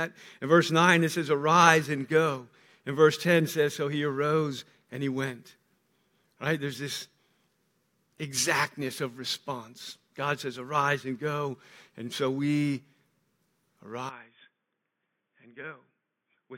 In verse 9, it says, Arise and go. And verse 10 says, So he arose and he went. Right? There's this exactness of response. God says, Arise and go. And so we arise and go with